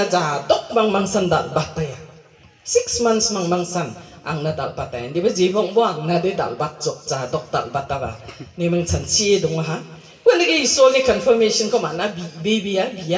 jatok bang mangsan dal bataya. Six months mang mangsan ang na dal bataya. Di ba jibong buang na di dal batok jatok dal Ni mang chan siye dong ha. Kwan lagi iso ni confirmation ko man na baby ya, ya